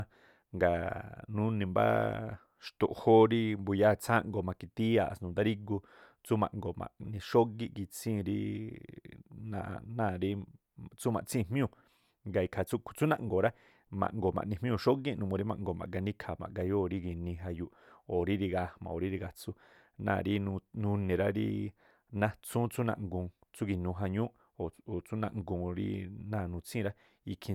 ngaaꞌ nuni̱ mbá xtuꞌjóó rí mbuyáa̱ tsáá ájngo̱o̱ maki̱tíyáa̱ꞌ ndáriguu tsú maꞌngo̱o̱ maꞌni xógíꞌ gitsii̱n ríí naaꞌ- náa̱- rí tsú maꞌtsíi̱n jmiúu̱ ngaa̱ ikhaa tsú- tsú- naꞌngo̱o̱ rá maꞌngo̱o̱ maꞌnii̱ jmiúu̱ xógii̱nꞌ numuu rí maꞌganí ikhaa̱ ma̱ꞌgayoo̱ rí gi̱nii jayuu, o̱ rí rigajma̱ o̱ rí rigatsú. Náa̱ rí muni̱ rá natsúún tsú naꞌnguu̱n naꞌnguu̱n tsú ginuu jañúú o tsú naꞌguu̱n náa̱ nutsíi̱n rá, ikhin